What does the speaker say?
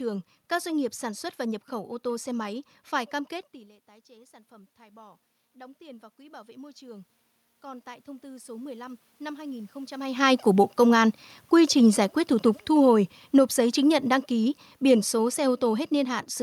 trường, các doanh nghiệp sản xuất và nhập khẩu ô tô xe máy phải cam kết tỷ lệ tái chế sản phẩm thải bỏ, đóng tiền vào quỹ bảo vệ môi trường. Còn tại thông tư số 15 năm 2022 của Bộ Công an, quy trình giải quyết thủ tục thu hồi, nộp giấy chứng nhận đăng ký, biển số xe ô tô hết niên hạn sử